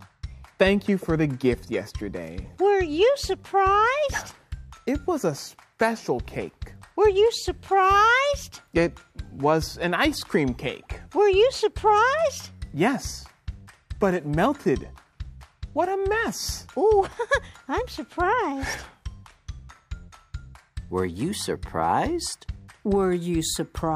Thank you for the gift yesterday. Were you surprised? It was a special cake. Were you surprised? It was an ice cream cake. Were you surprised? Yes, but it melted. What a mess. Ooh, I'm surprised. Were you surprised? Were you